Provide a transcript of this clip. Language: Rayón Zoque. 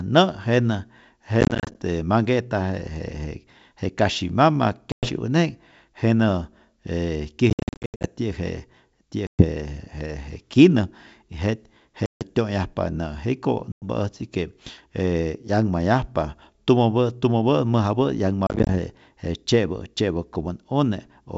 nä', jenä jenä este manhke'ta je je je kasyi mama kyasyi'uneji'k, jenä e kyijyajke'ta tyi'yäk tyi'yäk je je je kyinä, je jenä tyo'nhyajpa nä, jiko nämpa äjtzi que e 'yanhmayajpa, tumäpä' tumäpä' mäjapä' 'yanhmapya je je tzye'pä tzye'pä kopän'une'